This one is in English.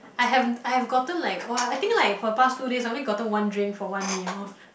I have I have gotten like [wah] I think like for the past two days I only gotten one drink for one meal